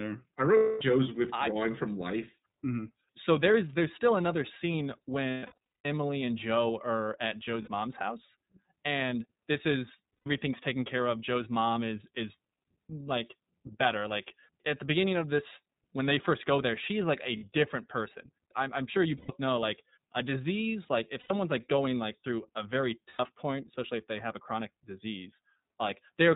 neither. I wrote Joe's withdrawing I, from life. Mm-hmm. So there's there's still another scene when Emily and Joe are at Joe's mom's house, and this is everything's taken care of. Joe's mom is is like better. Like at the beginning of this, when they first go there, she's like a different person. I'm, I'm sure you both know like a disease. Like if someone's like going like through a very tough point, especially if they have a chronic disease, like they're a